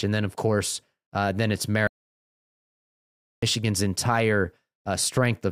And then, of course, uh, then it's Maryland Michigan's entire uh, strength of